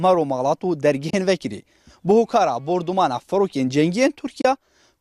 مەڕۆ maro و دەرگهێن vekiri. bi hokara bordumana Ferokên cengiyên Tirkiya